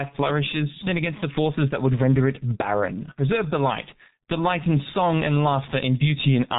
flourishes, stand against the forces that would render it barren. Preserve the light. Delight in song and laughter, in beauty and